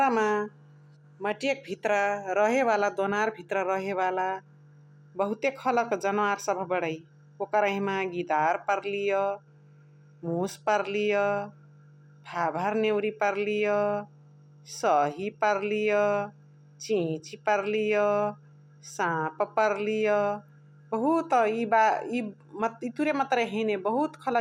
मा मटियाक भितर रहेवाला दोनार भितर रहेवाला बहुते खलक जनावर सभ बणै । ओकरही मा गिदार पर्लिय, मुस पर्लिय, भाभा नेउरी पर्लिय सही पर्लिय, चिची पर्लिय, साप पर्लिय बहुता एय इतुरे मतुरे हैने बहुत खलक